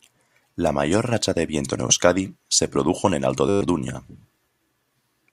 La mayor racha de viento en Euskadi se produjo en el alto de Orduña.